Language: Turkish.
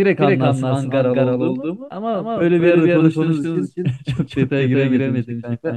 direkt anlarsın Ankaralı olduğumu. Ama böyle bir yerde konuştuğumuz için çok detaya giremediğim için kanka